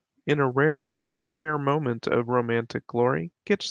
in a rare moment of romantic glory, gets